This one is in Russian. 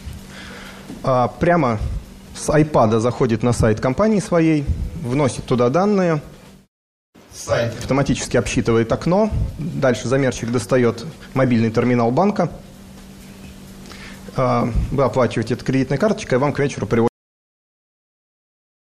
А, прямо с iPad заходит на сайт компании своей – вносит туда данные, сайт автоматически обсчитывает окно, дальше замерщик достает мобильный терминал банка, а, вы оплачиваете это кредитной карточкой, и а вам к вечеру привозят